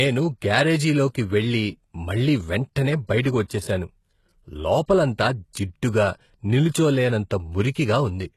నేను గ్యారేజీలోకి వెళ్లి, మళ్లీ వెంటనే బయటకు వచ్చేసాను, లోపలంతా జిడ్డుగా నిల్చోలేనంత మురికిగా ఉంది .